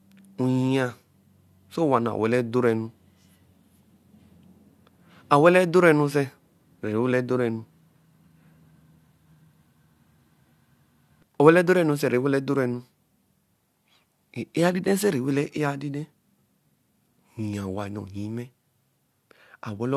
oyia sɛ owa nnɔɔ awala odorɛ enu. Awala odorɛ enu sɛ? Se nɛwala odorɛ enu,? Awala dorɛ enu sɛ nɛwala odorẹ enu? E-e-a adidɛ sɛ, rɛ wala e-e-a adidɛ? Yia owa nnɔ nnyimɛ. Awala